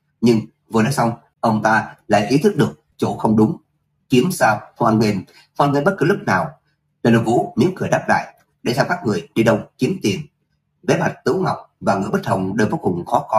Nhưng vừa nói xong, ông ta lại ý thức được chỗ không đúng. Kiếm sao, hoàn nghênh, hoàn nghênh bất cứ lúc nào. Lệ Vũ mỉm cười đáp lại, để sao các người đi đâu kiếm tiền. Vẻ mặt Tố Ngọc và ngựa Bích Hồng đều vô cùng khó coi.